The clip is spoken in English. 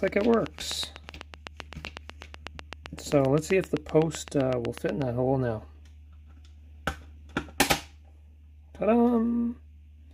like it works. So let's see if the post uh, will fit in that hole now. Ta-da!